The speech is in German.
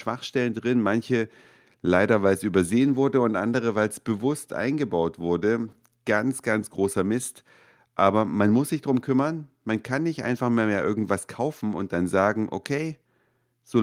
Schwachstellen drin. Manche leider, weil es übersehen wurde und andere, weil es bewusst eingebaut wurde. Ganz, ganz großer Mist. Aber man muss sich darum kümmern. Man kann nicht einfach mal mehr irgendwas kaufen und dann sagen, okay, so